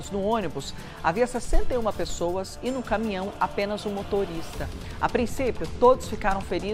no ônibus havia 61 pessoas e no caminhão apenas o um motorista. A princípio, todos ficaram feridos,